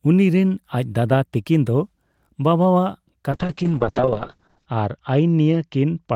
ᱩᱱᱤᱨᱮᱱ ᱟᱡ ᱫᱟᱫᱟ ᱛᱟᱠᱤᱱ ᱫᱚ ᱵᱟᱵᱟᱣᱟᱜ ᱠᱟᱛᱷᱟᱠᱤᱱ ᱵᱟᱛᱟᱣᱟ ᱟᱨ ᱟᱹᱭᱤᱱ ᱱᱤᱭᱟᱹ ᱠᱤᱱ